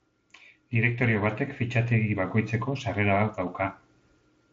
Direktorio batek fitxategi bakoitzeko sarrera bat dauka.